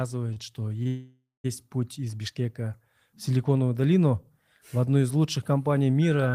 показывает, что есть путь из Бишкека в Силиконовую долину, в одну из лучших компаний мира, а,